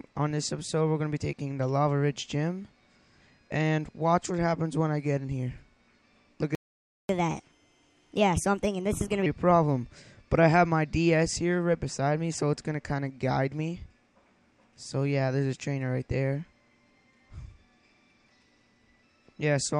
on this episode, we're going to be taking the Lavaridge Gym and watch what happens when I get in here. Look at that. Yeah, so I'm thinking this is going to be a problem, but I have my DS here right beside me, so it's going to kind of guide me. So yeah, there's a trainer right there. Yeah, so